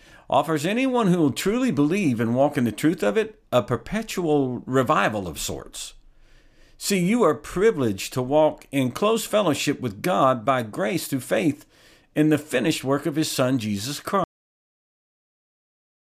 offers anyone who will truly believe and walk in the truth of it a perpetual revival of sorts. See, you are privileged to walk in close fellowship with God by grace through faith in the finished work of His Son, Jesus Christ.